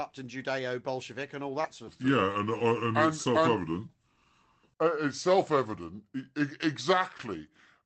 and Judeo-Bolshevik and all that sort of thing. Yeah, and uh, and, and it's self-evident. And, uh, it's self-evident I- exactly. And